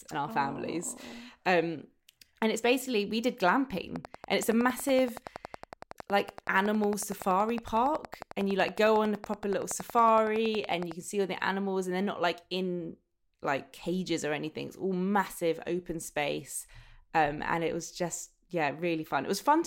and our families. Um, and it's basically, we did glamping, and it's a massive like animal safari park and you like go on a proper little safari and you can see all the animals and they're not like in like cages or anything it's all massive open space um and it was just yeah really fun it was fun